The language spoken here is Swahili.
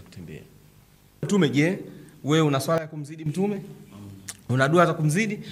kutembea. Mtume, je, wewe una swala ya kumzidi mtume? Una dua za kumzidi?